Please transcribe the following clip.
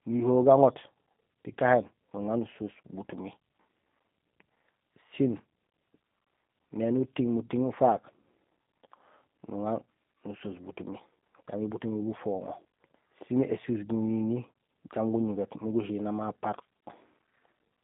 nuyuhowul gaŋoot tikahéén nuŋa nusuus butumi sin né i uting muting ufaak nuŋa nusuus butumi jambi butumi bufoŋo sin ésuus guŋiŋi jambi guñugét imbi guhina ma paar.